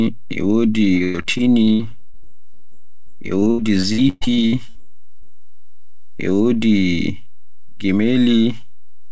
e wodi rotini, e wodi ziti, gemelli